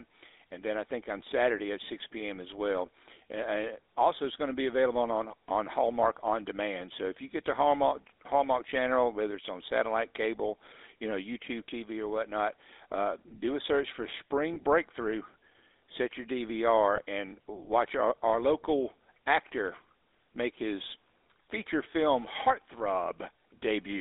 And then I think on Saturday at 6 p.m. as well. And also, it's going to be available on, on Hallmark On Demand. So if you get to Hallmark, Hallmark Channel, whether it's on satellite cable, you know, YouTube TV or whatnot, uh, do a search for Spring Breakthrough, set your DVR, and watch our, our local actor make his feature film Heartthrob debut.